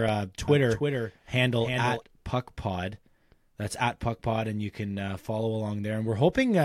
uh, Twitter handle at Puck Pod. That's at Puck Pod, and you can uh, follow along there. And we're hoping